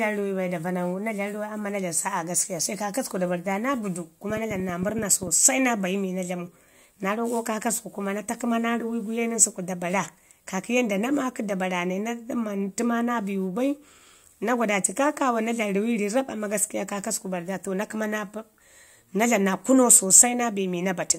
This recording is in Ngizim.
dlamu juwi bai, davanangu na dlamu juwai amman naa dlamu sa'a gaskiya, se kaakasku da bari da naa bi du kuma na dlamu naa murna sosai naa bayi mi naa dlamu. Naa roko kaakasku kuma na ta kəma na numi guye ye nən səku da bara, kakə yanda naa maaku da bara nai na tsammantu maa naa biwu bai na gwadaci kaa kaama naa dlami ruwi ri rap amma kaakasku bari da, to na kəma naap pə na dlamu naakuno sosai naa be mii naaba tənu,